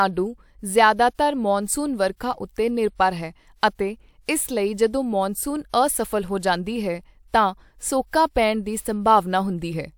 ਨਾਡੂ ਜ਼ਿਆਦਾਤਰ ਮੌਨਸੂਨ ਵਰਖਾ ਉੱਤੇ ਨਿਰਭਰ ਹੈ ਅਤੇ ਇਸ ਲਈ ਜਦੋਂ ਮੌਨਸੂਨ ਅਸਫ਼ਲ ਹੋ ਜਾਂਦੀ ਹੈ ਤਾਂ ਸੋਕਾ ਪੈਣ ਦੀ ਸੰਭਾਵਨਾ ਹੁੰਦੀ ਹੈ।